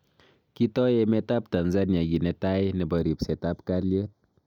Kitoi emet ab Tnzania ki netai nebo ribset ab kaliet.